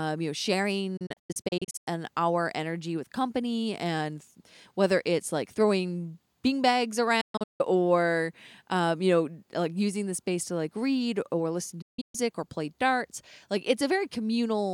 um, you know, sharing the space and our energy with company, and whether it's like throwing bean bags around or um, you know like using the space to like read or listen to music or play darts like it's a very communal